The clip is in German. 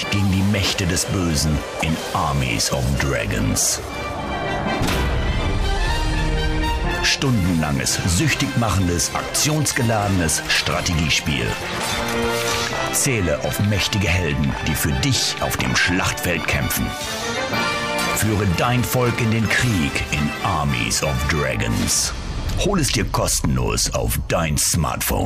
gegen die Mächte des Bösen in Armies of Dragons. Stundenlanges, süchtig machendes, aktionsgeladenes Strategiespiel. Zähle auf mächtige Helden, die für dich auf dem Schlachtfeld kämpfen. Führe dein Volk in den Krieg in Armies of Dragons. Hol es dir kostenlos auf dein Smartphone.